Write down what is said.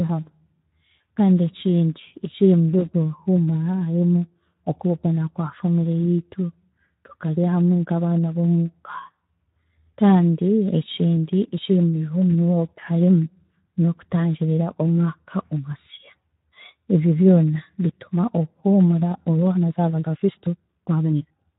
hamwe. Kandi ekindi ekiri murwogwo ruhuumura harimu okubugana kwa family yitu tukarya hamwe nk'abaana b'omuka kandi ekindi ekiri muruhuumura ogwe harimu n'okutangirira omwaka omusya, ebyo byona bituma oruhuumura orw'amazaagwa ga Kristu rwabonera.